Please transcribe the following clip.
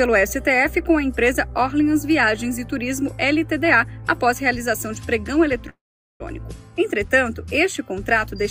pelo STF com a empresa Orleans Viagens e Turismo LTDA, após realização de pregão eletrônico. Entretanto, este contrato destina-se exclusivamente ao custeio de